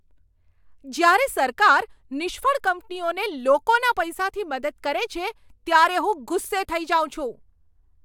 જ્યારે સરકાર નિષ્ફળ કંપનીઓને લોકોના પૈસાથી મદદ કરે છે, ત્યારે હું ગુસ્સે થઈ જાઉં છું.